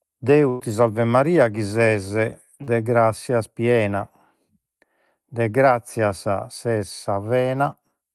Deus ti salvet, Maria, chi ses de grassias piena, de grassias ses sa vena,